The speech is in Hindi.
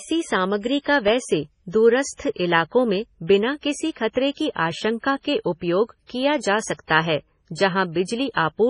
ऐसी सामग्री का वैसे दूरस्थ इलाकों में बिना किसी खतरे की आशंका के उपयोग किया जा सकता है जहां बिजली